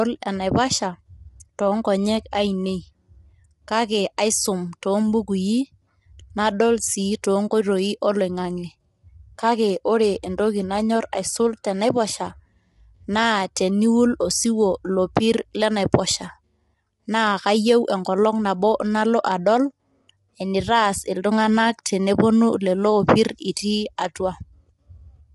enaipasha too nkonye aine kake aisum too mbukui nadol sii too nkoitoi oloingange kake ore entoki nanyor aisul tenaiposha naa teniwul osiwuo ilopir lenaiposha naa kayieu enkolong nabo nalo adol enitaas iltunganak teneponu lelo opir itii atua.